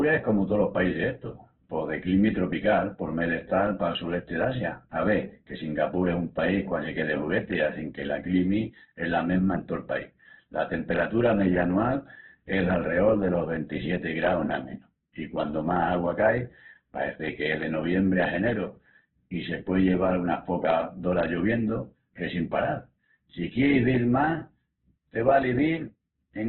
es, comu tolos paísis estus, pos de climi tropical por mé d'estal pal sulesti d'Asia. Ave, que Singapur es un país quasi que de jugueti assinque la climi es la mesma en tol país. La temperatura meya anual es d'alreol delos ventissietigraus, na menus. I quandu más augua cai paeci que es de noviembri a jeneru i se puei lleval unas pocas d'oras lloviendu en sin paral. Si quieris dil más te val dil en